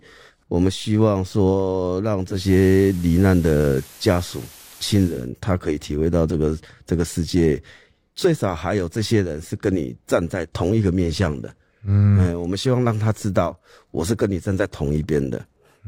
我们希望说，让这些罹难的家属、亲人，他可以体会到这个这个世界，最少还有这些人是跟你站在同一个面向的。嗯，我们希望让他知道，我是跟你站在同一边的。